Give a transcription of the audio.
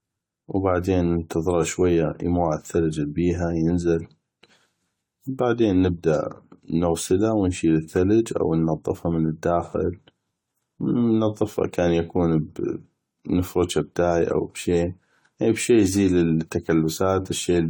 وننتظر يموع الثلج بيها ينزل بعدين نبدا نغسله ونشيل الثلج أو ننظفه من الداخل ننظفه كان يكون نفرجه كان يكون بتاي أو بشي يعني بشي يزيل التكلسات والشي